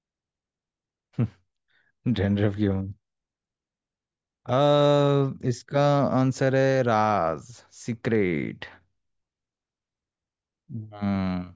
dandruff की होंगी अ, इसका आंसर है राज सीक्रेट हम्म